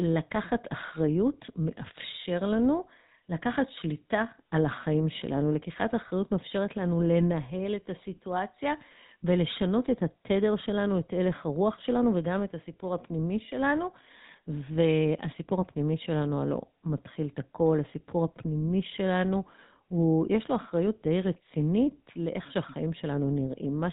לקחת אחריות מאפשר לנו לקחת שליטה על החיים שלנו. לקיחת אחריות מאפשרת לנו לנהל את הסיטואציה ולשנות את התדר שלנו, את הלך הרוח שלנו וגם את הסיפור הפנימי שלנו. והסיפור הפנימי שלנו הלא מתחיל את הכל, הסיפור הפנימי שלנו הוא, יש לו אחריות די רצינית לאיך שהחיים שלנו נראים. מה